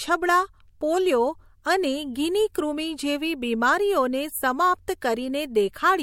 અછબડા, polio અને guinea કૃમિ જેવી બીમારીઓને સમાપ્ત કરીને દેખાડી